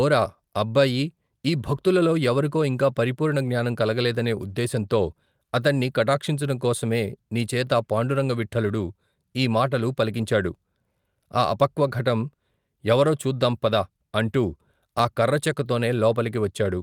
గోరా అబ్బాయీ ఈ భక్తులలో ఎవరికో ఇంకా పరిపూర్ణ జ్ఞానం కలగలేదనే ఉద్దేశంతో అతణ్ణి కటాక్షించడంకోసమే నీచేత పాండురంగ విఠలుడు ఈమాటలు పలికించాడు ఆ అపక్వఘటం ఎవరో చూద్దాం పద అంటూ ఆ కర్రచెక్కతోనే లోపలికి వచ్చాడు.